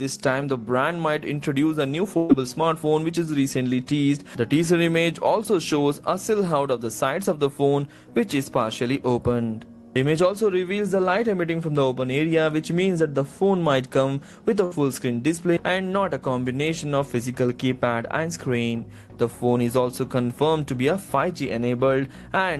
this time the brand might introduce a new foldable smartphone which is recently teased. The teaser image also shows a silhouette of the sides of the phone which is partially opened. The image also reveals the light emitting from the open area which means that the phone might come with a full screen display and not a combination of physical keypad and screen. The phone is also confirmed to be a 5G enabled and